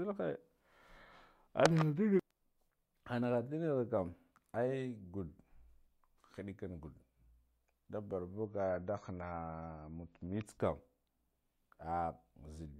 adalhe an ngig hanara ndalgikam ai gund hedikan gudde nda borbugu nda hanna mat mitse kam ah zedd